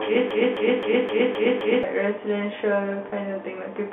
it's like a residential kinda thing like people